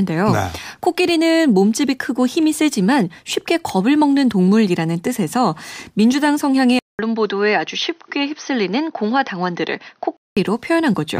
네. 코끼리는 몸집이 크고 힘이 세지만 쉽게 겁을 먹는 동물이라는 뜻에서 민주당 성향의 언론 보도에 아주 쉽게 휩쓸리는 공화 당원들을 코끼리로 표현한 거죠.